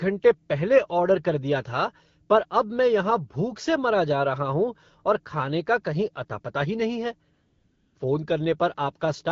घंटे पहले ऑर्डर कर दिया था, पर अब मैं यहाँ भूख से मरा जा रहा हूँ और खाने का कहीं अता पता ही नहीं है। फ़ोन करने पर आपका